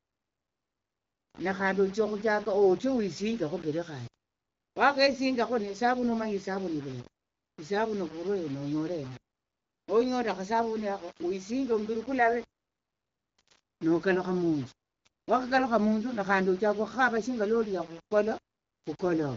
nakhandi otsia okhuchaka okhu otsie wisinjekho mberio khandi wakhesingakho nesavuni omanye esavuni ivula ta esavuni okorwa nonyole hena ta nonyolere akhasavuni akho wisinje omuviri kulave nokalukha munthu wakhakalukha munthu khandi ochaka khukhava shinga lolia khukolo khukolova